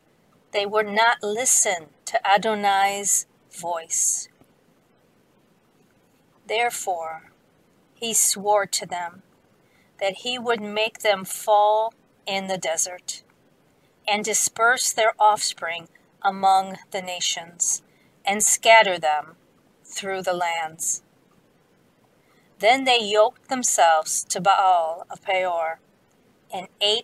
they would not listen to Adonai's voice. Therefore, he swore to them that he would make them fall in the desert and disperse their offspring among the nations and scatter them through the lands. Then they yoked themselves to Baal of Peor and ate